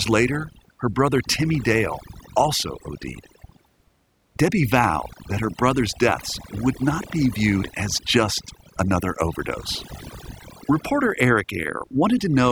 later, her brother Timmy Dale also OD'd. Debbie vowed that her brother's deaths would not be viewed as just another overdose. Reporter Eric Eyre wanted to know